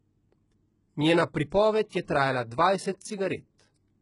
Njena pripoved je trajala dvajset cigaret.